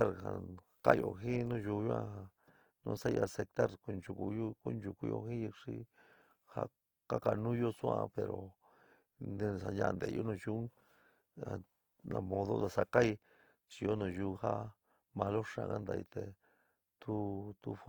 jaa kaányo jin nayuú yuan nu saɨ aceptar kunchukuyo jin'ɨ xi ja kaka nuúyo suaa pero ntesa yaa nteyó nayuú un na modo nasa ka-ɨ chi ɨó nayuú ja malo xaán kantaɨ te tu tu